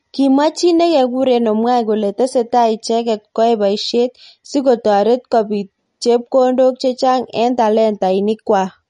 kimwa chi nekekure Owae kole tesetai icheket kwoe boishet sikotoret kobit chepkondok chechang eng talentinik kwak.